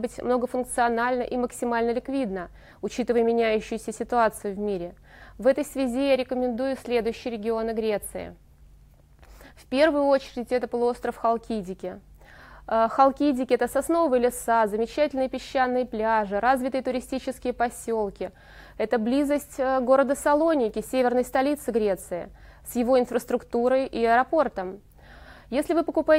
быть многофункциональна и максимально ликвидна, учитывая меняющуюся ситуацию в мире. В этой связи я рекомендую следующие регионы Греции. В первую очередь это полуостров Халкидики – Э, Халкидики – это сосновые леса, замечательные песчаные пляжи, развитые туристические поселки. Это близость э, города Салоники, северной столицы Греции, с его инфраструктурой и аэропортом. Если вы покупаете